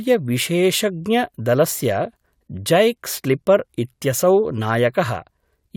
चौर्यविशेषज्ञदलस्य Jack Slipper इत्यसौ नायकः,